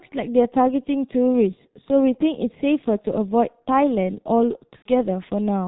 like they're targeting tourists so we think it's safer to avoid Thailand altogether for now